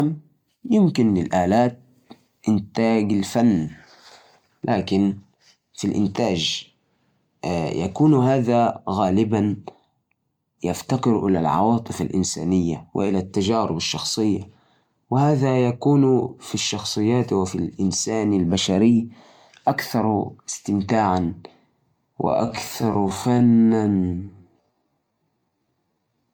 الألات تقدر تنتج الفن، بس يظل الفن جهد بشري بشكل أساسي. التكنولوجيا مثل الذكاء الاصطناعي ممكن تساعد في خلق أعمال فنية، لكنها تعتمد على البيانات والتعلم من الأعمال البشرية. الفن يعبر عن المشاعر والتجارب الإنسانية، وهالشيء يصعب تقليدها. بالتالي ممكن نعتبر إنتاج الألات للفن كأداة مساعدة، لكن اللمسة الإنسانية